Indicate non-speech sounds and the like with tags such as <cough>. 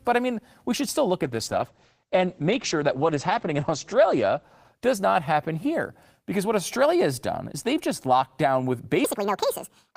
but I mean, we should still look at this stuff and make sure that what is happening in <laughs> Australia does not happen here. Because what Australia has done is they've just locked down with basically no cases.